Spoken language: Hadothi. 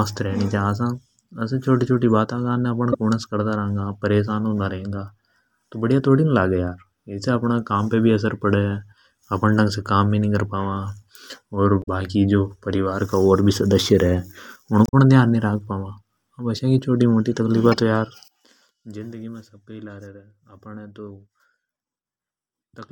मस्त रेनी छा असा अपण छोटी छोटी बाता न कानने परेशान होंगा तो इसे अपणा काम पर भी असर पड़े। और बाकी जो परिवार का और भी सदस्य रे उनको अपण ध्यान नि राख पावा। अब अपण है तो